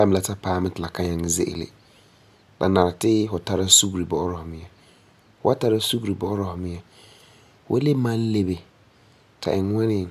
san ka tara sugeri bo'ora